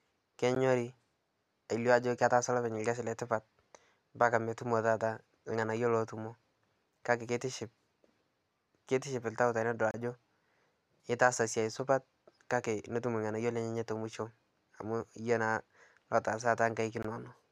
Kenyori elio ajo etaasa loopeny rkasi letipat mpaka metumoki taata irnganayio lootuno .kake keitishipisho latau tenidol ajo itaasa siai supat kake netum lganayio lenyenak temusho amu iyie naa lotaaasa toonkaek inonok.